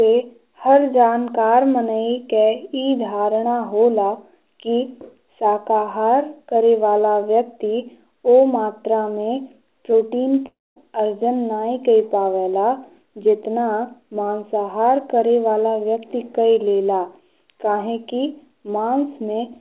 पे हर जकर मनई के ई धारणा होला कि शाकाहार करे वाला व्यक्ति ओ मात्रा में प्रोटीन अर्जन नाहीं कई पावे ला जेतना मांसाहार करे वाला व्यक्ति कई लेला काहेकि मांस में